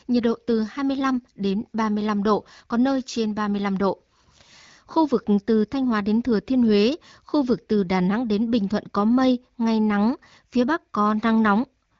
nhiệt độ từ 25 đến 35 độ, có nơi trên 35 độ khu vực từ Thanh Hóa đến Thừa Thiên Huế, khu vực từ Đà Nẵng đến Bình Thuận có mây, ngày nắng, phía Bắc có nắng nóng,